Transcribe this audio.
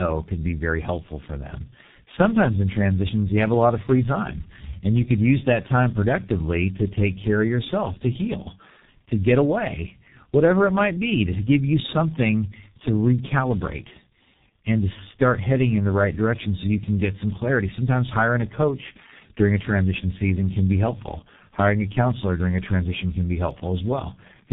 know could be very helpful for them. Sometimes in transitions, you have a lot of free time, and you could use that time productively to take care of yourself, to heal, to get away, whatever it might be, to give you something to recalibrate and to start heading in the right direction so you can get some clarity. Sometimes hiring a coach during a transition season can be helpful. Hiring a counselor during a transition can be helpful as well because